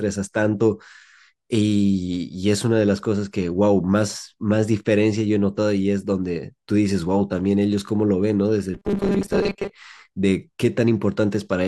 estresas tanto y, y es una de las cosas que, wow, más, más diferencia yo he notado y es donde tú dices, wow, también ellos cómo lo ven, ¿no? Desde el punto de vista de que, de qué tan importante es para